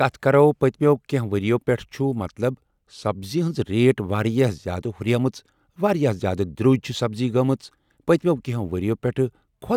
کَتھ کرو پَتمٮ۪و کیٚنٛہہ ؤریو پٮ۪ٹھ چھُ مطلب سَبزی ہٕنٛز ریٹ واریاہ زیادٕ ہُریمٕژ واریاہ زیادٕ دروٚجۍ چھِ سبزی گٔمٕژ پَتمٮ۪و کٚیٚنٛہہ ؤریو پٮ۪ٹھ